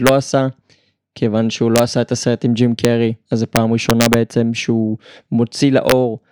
לא עשה, כיוון שהוא לא עשה את הסרט עם ג'ים קרי, אז זו פעם ראשונה בעצם שהוא מוציא לאור